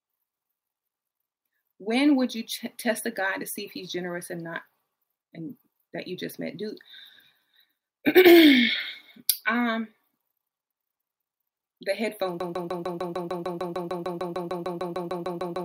when would you test a guy to see if he's generous and not and that you just met, Do um, the headphone